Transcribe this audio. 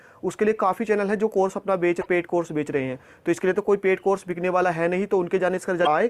उसके लिए काफ़ी चैनल है जो कोर्स अपना बेच पेड कोर्स बेच रहे हैं तो इसके लिए तो कोई पेड कोर्स बिकने वाला है नहीं तो उनके जाने इसका रिजल्ट आए